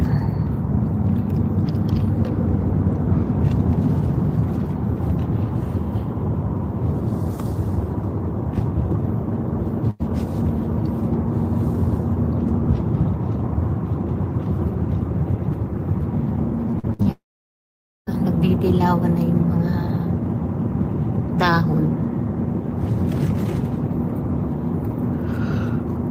nagdidilawan na yung mga dahon.